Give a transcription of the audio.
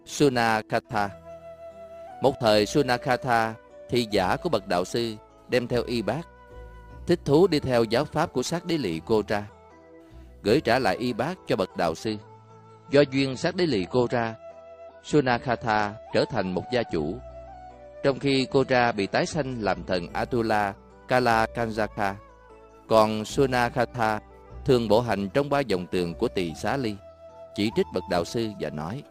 Sunakatha Một thời Sunakatha thi giả của bậc đạo sư đem theo y bác thích thú đi theo giáo pháp của sát đế lỵ cô ra gửi trả lại y bác cho bậc đạo sư do duyên sát đế lỵ cô ra sunakatha trở thành một gia chủ trong khi cô ra bị tái sanh làm thần atula kala kanjaka còn sunakatha thường bộ hành trong ba dòng tường của tỳ xá ly chỉ trích bậc đạo sư và nói